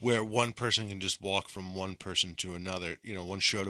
where one person can just walk from one person to another, you know, one show